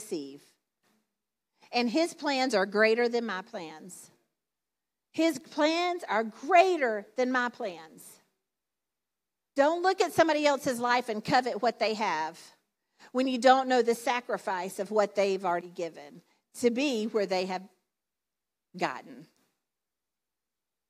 receive. And his plans are greater than my plans. His plans are greater than my plans. Don't look at somebody else's life and covet what they have when you don't know the sacrifice of what they've already given to be where they have gotten.